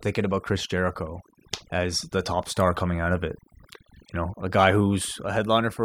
thinking about Chris Jericho as the top star coming out of it? You know, a guy who's a headliner for